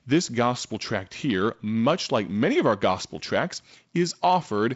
This gospel tract here, much like many of our gospel tracts, is offered